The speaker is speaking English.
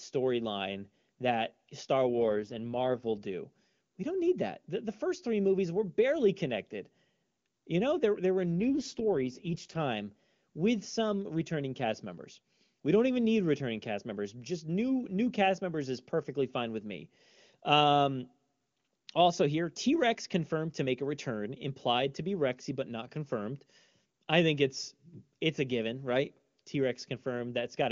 storyline that Star Wars and Marvel do. We don't need that. The, the first three movies were barely connected. You know, there, there were new stories each time with some returning cast members. We don't even need returning cast members. Just new new cast members is perfectly fine with me. Um, also here, T Rex confirmed to make a return, implied to be Rexy but not confirmed. I think it's it's a given, right? T Rex confirmed. That's got to